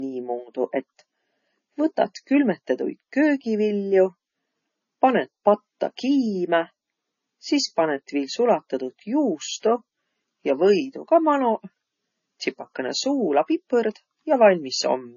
niimoodu, et võtat külmetedüid köögivilju, panõt patta kiimä, sis panõt viil sulatõdut juusto ja võidu ka manoq, tsipakõnõ suula, pipõrd ja valmis omgiq.